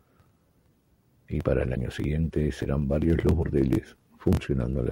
Y para el año siguiente serán varios los burdeles funcionando en la